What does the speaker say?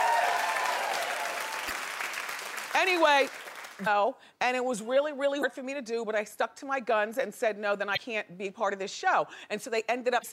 Anyway, no, and it was really, really hard for me to do, but I stuck to my guns and said no, then I can't be part of this show. And so they ended up,